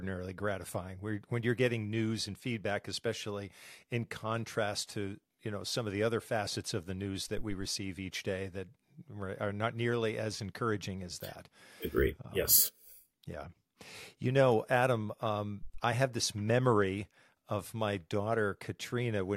gratifying when you're getting news and feedback, especially in contrast to you know some of the other facets of the news that we receive each day that are not nearly as encouraging as that. Agreed. Um, yes. Yeah. You know, Adam, um, I have this memory of my daughter Katrina when